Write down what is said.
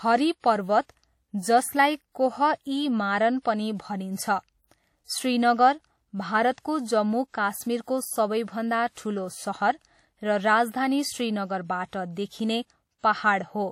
हरी पर्वत जसलाई कोह ई मारन पनि भनिन्छ, श्रीनगर, भारतको जम्मू काश्मीरको सबैभन्दा ठुलो सहर र राजधानी श्रीनगरबाट देखिने पाहाड हो।